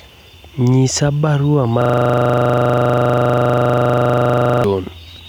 nyis barua mar John